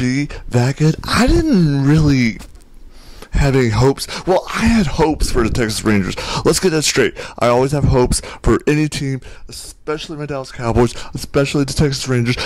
be that good? I didn't really having hopes. Well, I had hopes for the Texas Rangers. Let's get that straight. I always have hopes for any team, especially my Dallas Cowboys, especially the Texas Rangers.